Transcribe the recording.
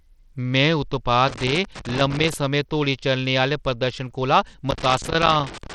में उत्पाद दे लम्में समें धोड़ी चलने आह्‌ले प्रदर्शन कोला मतासर आं।